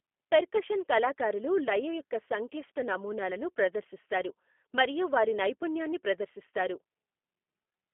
Percussion కళాకారులు లయ యొక్క సంక్లిష్ట నమూనాలను ప్రదర్శిస్తారు మరియు వారి నైపుణ్యాన్ని ప్రదర్శిస్తారు.